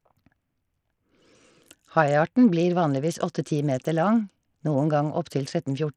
Haiarten blir vanligvis åtte-ti meter lang, noen gang opptil 13-14